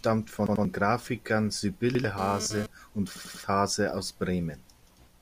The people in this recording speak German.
stammt von den Grafikern Sibylle Haase und Fritz Haase aus Bremen.